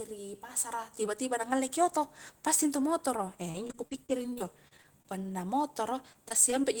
ri pasara tiba-tiba la ngalleki oto, pasti ntu motoro eh injo kupikkiri njo, punna motoro tassiapeji